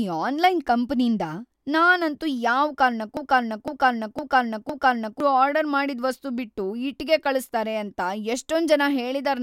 online ಕಂಪನಿಂದ ನಾನಂತೂ ಯಾವ್‌ ಕಾರ್ಣಕ್ಕೂ ಅವ್ರು ಆರ್ಡರ್‌ ಮಾಡಿದ್‌ ವಸ್ತು ಬಿಟ್ಟು ಇಟ್ಟಿಗೆ ಕಳ್ಸ್ತಾರೆ ಅಂತ ಎಷ್ಟೊಂಜನ ಹೇಳಿದಾರ್